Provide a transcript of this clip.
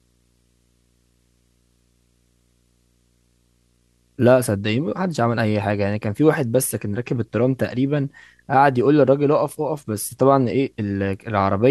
لا صدقني ما حدش عمل اي حاجه يعني كان في واحد بس كان راكب الترام تقريبا قعد يقول للراجل اقف اقف بس طبعا ايه ال- العربيه